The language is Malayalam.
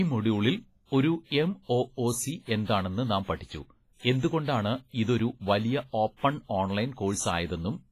മൊഡ്യൂളിൽ ഒരു എംഒഒസി എന്താണെന്ന് നാം പഠിച്ചു, എന്തുകൊണ്ടാണ് ഇതൊരു വലിയ ഓപ്പൺ ഓൺലൈൻ കോഴ്സ് ആയതെന്നും